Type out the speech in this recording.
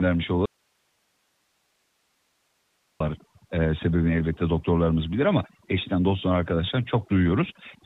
göndermiş olalım. E, sebebini elbette doktorlarımız bilir ama eşten dosttan arkadaştan çok duyuyoruz.